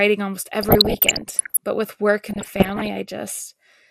riding almost every weekend, but with work and a family, I just.